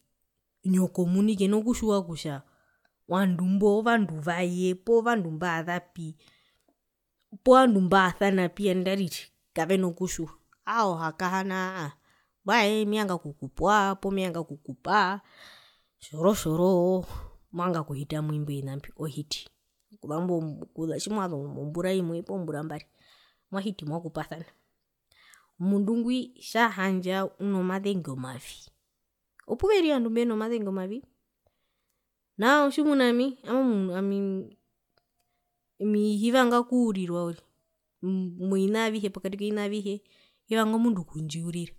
nyoko muni kena kutjiwa kutja ovandu mbo ovandu vaye poo vandu mbazapi poo ovandu mbasanapi andarire kavena kutjiwa aa ohakahana oo mbwae mevanga okukupwa poo mevanga okukupaa tjoro tjoroo movanga okuhita mumbio vina mbio ohiti okuzambo tjimwazu ombura imwe pozombura mbari mwahiti mwakupasana omundu ngwi tjahandja unomazenge omavi opuveri ovandu mbeno mazenge omavi nao tjimuna ami owami omu mu ami hivanga okuurirwa uriri movina avihe pokati kovina avihe hivanga omundu okundjiurira